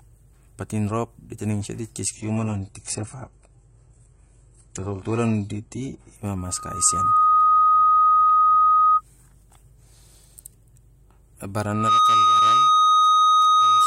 Ma dit rop aningsa dit kes kium oa itik sa ep ap. To toltol anca dit i, i mamas kai sen. Ep baran na rak al warai, na